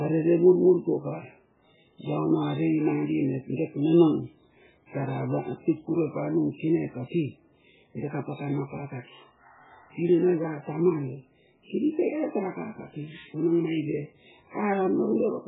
arere murmur tua ka. ia ono arei nangandi mep dek nanang tara pit kurue pa nung kine kati. dek a pakana ka kati. pinana ia tamal, kiri tale ia tara ka kati, vunang maive? Ararmarunge